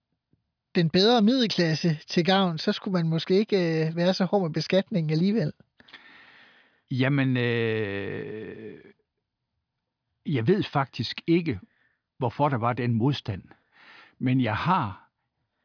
den bedre middelklasse til gavn, så skulle man måske ikke øh, være så hård med beskatningen alligevel. Jamen, øh, jeg ved faktisk ikke, hvorfor der var den modstand. Men jeg har